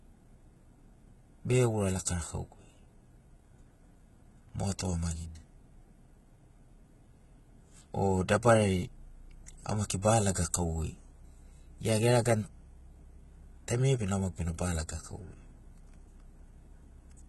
be ḡura lakaulakaugu moa tuḡamaḡina o dabarai au maki ba lagakauḡoi ḡia eragani taimiriai bena au maki ba lagakauḡoi